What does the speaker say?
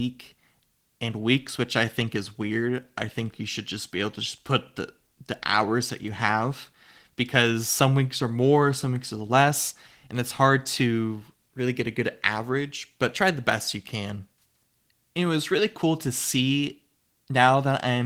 week and weeks, which I think is weird. I think you should just be able to just put the, the hours that you have because some weeks are more, some weeks are less, and it's hard to really get a good average, but try the best you can. It was really cool to see now that I'm